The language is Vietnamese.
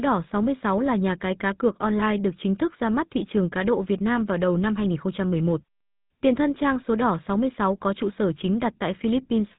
đỏ 66 là nhà cái cá cược online được chính thức ra mắt thị trường cá độ Việt Nam vào đầu năm 2011. Tiền thân trang số đỏ 66 có trụ sở chính đặt tại Philippines